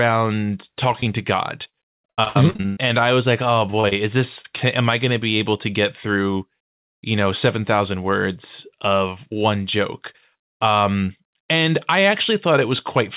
around talking to God. Um mm-hmm. and I was like, "Oh boy, is this can, am I going to be able to get through, you know, 7,000 words of one joke?" Um and I actually thought it was quite